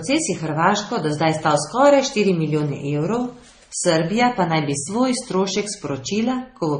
Proces je Hrvaško do zdaj stal skoraj štiri milijone evrov, Srbija pa naj bi svoj strošek sporočila, ko bo